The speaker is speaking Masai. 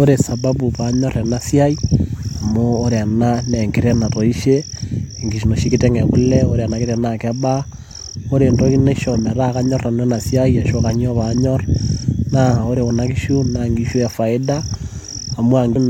ore ena naa enkiteng' natoishe enoshi kiteng ekule , naa keeta sii faida amu nkishu